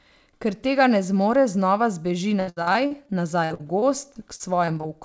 Ker tega ne zmore znova zbeži nazaj, nazaj v gozd, k svojim